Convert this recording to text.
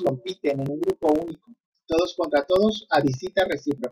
compiten en un grupo único, todos contra todos a visita reciproca.